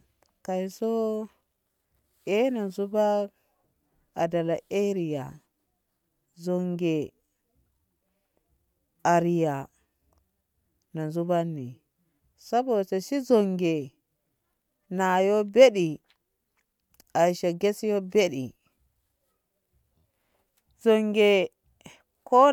kai so eno zuba adala eriya nzoge ariya na zubanni sabosa se zonge na yaubeɗi ashe gesiyo beɗi zonge kona